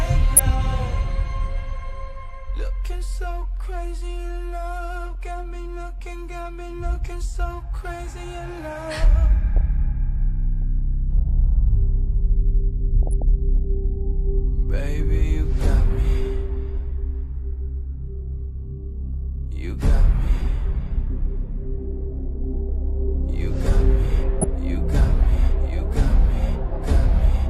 Looking so crazy in love, got me looking, got me looking so crazy in love.